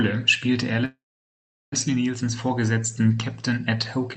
spielte er Leslie Nielsens Vorgesetzten "Captain Ed